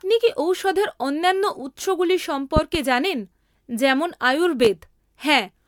আপনি কি ঔষধের অন্যান্য উৎসগুলি সম্পর্কে জানেন যেমন আয়ুর্বেদ হ্যাঁ